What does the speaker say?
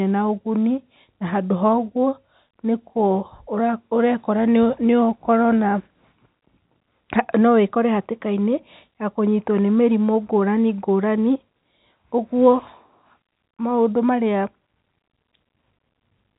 na ũguni, na handũ ha ũguo ũrekora, no wĩkore hatĩka-inĩ ya kũnyitwo nĩ mĩrimũ ngũrani ngũrani. Ũguo maũndũ marĩa